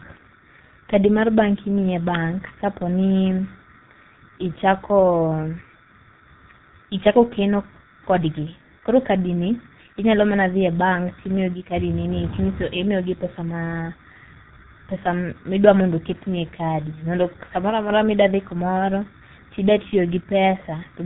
kadi mar bank imiyi e bank kapo nii ichako, ichako keno kodgi. Koro kadini inyalo mana dhie bank timiyogi kadini ni to imiyogi pesa maa pesa midwa mondo oketni e kadi. Mondo samora amora midwa dhi kumoro tidwa tiyo gi pesa to